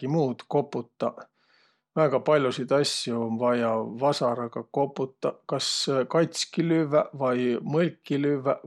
muud koputaq. Väega pall'osit asjo um vaia vasaragaq koputaq. Kas katski lüvväq vai mõlki lüvväq